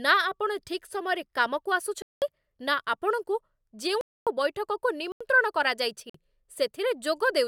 ନା ଆପଣ ଠିକ୍ ସମୟରେ କାମକୁ ଆସୁଛନ୍ତି, ନା ଆପଣଙ୍କୁ ଯେଉଁସବୁ ବୈଠକକୁ ନିମନ୍ତ୍ରଣ କରାଯାଇଛି ସେଥିରେ ଯୋଗ